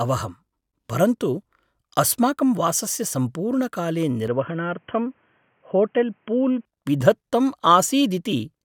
अवहम्, परन्तु अस्माकं वासस्य सम्पूर्णकाले निर्वहणार्थं होटेल् पूल् पिधत्तम् आसीदिति